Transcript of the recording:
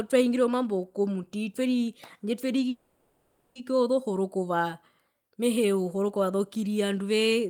twahungire omambo wokomuti tweri tjandje twerihikike ozohorokova mehee ozohorokova zokiri ovandu vee